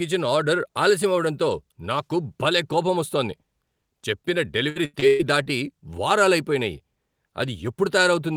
Kitchen order ఆలస్యం అవడంతో నాకు భలే కోపమొస్తోంది. చెప్పిన డెలివరీ తేదీ దాటి వారాలు అయిపోయినాయి, అది ఎప్పుడు తయారవుతుందో